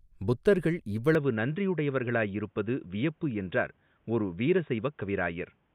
புத்தர்கள் இவ்வளவு நன்றியுடையவர்களாயிருப்பது வியப்பு என்றார் ஒரு வீர சைவக் கவிராயர்.